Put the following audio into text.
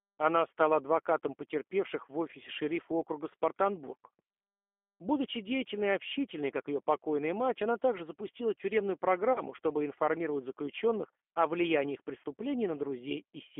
Она стала адвокатом потерпевших в офисе шерифа округа Спартанбург. Будучи деятельной и общительной, как ее покойная мать, она также запустила тюремную программу, чтобы информировать заключенных о влиянии их преступлений на друзей и